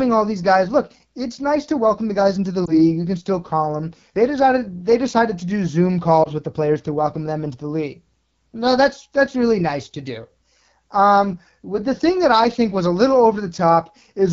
all these guys, look, it's nice to welcome the guys into the league. You can still call them. They decided they decided to do Zoom calls with the players to welcome them into the league. No, that's that's really nice to do. Um, with the thing that I think was a little over the top is